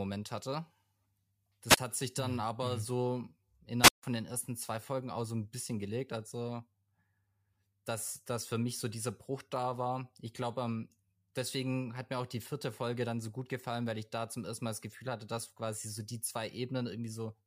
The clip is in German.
Moment hatte. Das hat sich dann mhm. aber mhm. so innerhalb von den ersten zwei Folgen auch so ein bisschen gelegt. Also dass, dass für mich so dieser Bruch da war. Ich glaube, am deswegen hat mir auch die vierte Folge dann so gut gefallen, weil ich da zum ersten Mal das Gefühl hatte, dass quasi so die zwei Ebenen irgendwie so,